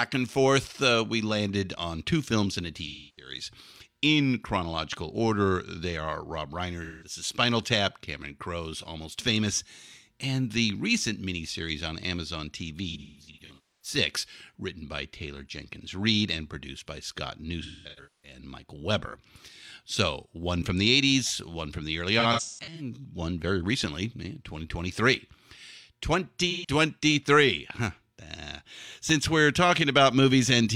and forth, uh, we landed on two films and a TV series in chronological order. They are Rob Reiner's This is Spinal Tap, Cameron Crowe's Almost Famous, and the recent miniseries on Amazon TV, Daisy Jones and the Six, written by Taylor Jenkins Reid and produced by Scott Neustadter and Michael Weber. So, one from the 80s, one from the early aughts, and one very recently, eh, 2023. 2023. Huh. Since we're talking about movies and